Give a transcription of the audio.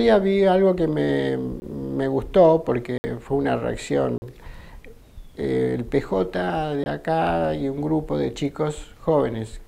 día vi algo que me, gustó porque fue una reacción eh, PJ de acá y un grupo de chicos jóvenes